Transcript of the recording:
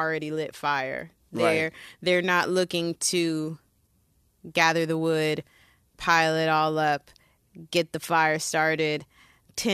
already lit fire they're right. they're not looking to gather the wood, pile it all up, get the fire started,